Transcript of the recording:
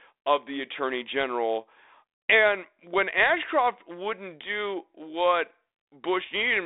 of the attorney general. And when Ashcroft wouldn't do what Bush needed him